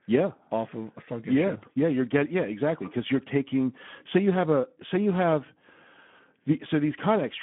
yeah off of a sunken yeah. ship. Yeah, you're getting yeah exactly because you're taking say you have a say you have the, so these Connex